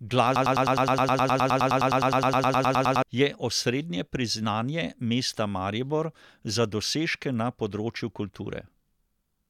Glazerjeva je osrednje priznanje mesta Maribor za dosežke na področju kulture.